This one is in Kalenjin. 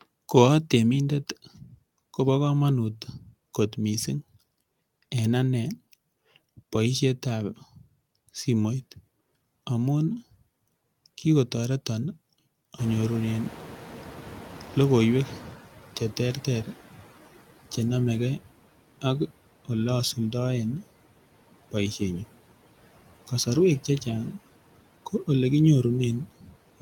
Ko atemindet Kobo komonut kot mising en ane boishet ap simoit amun kikotoreton anyorunen lokoiwek che ter ter chenomeke ak ole asuldaen boishetnyu kosorwek che chang ko olekinyorune